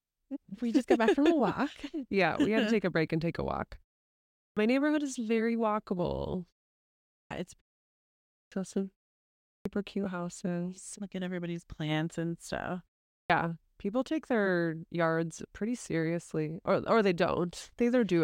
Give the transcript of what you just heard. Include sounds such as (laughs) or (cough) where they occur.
(laughs) We just got back from a walk. (laughs) Yeah, we had to take a break and take a walk. my neighborhood is very walkable. it's saw some super cute houses. Look at everybody's plants and stuff. Yeah. People take their yards pretty seriously. Or or they don't. They either do